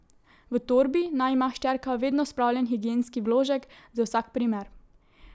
V torbi naj ima hčerka vedno spravljen higienski vložek, za vsak primer.